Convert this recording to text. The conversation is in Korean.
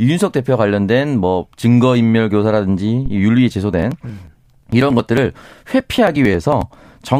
이준석 대표 관련된 뭐 증거인멸 교사라든지 윤리에 제소된 음. 이런 것들을 회피하기 위해서